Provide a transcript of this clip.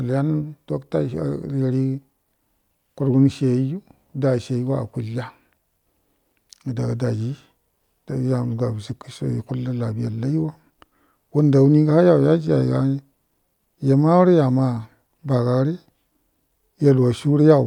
docta yari kurgun shiyayiju dashiyayi go akulya ga daji dau yu yal ngausho yakullə labiyallai ngudə anni ngə hallado yau yajai yomu yinarə yama'a baga reyaluwa shure yau